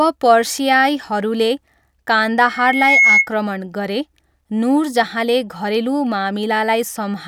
पर्सियाईहरूले कान्दाहारलाई आक्रमण गरे, नुरजहाँले घरेलु मामिलालाई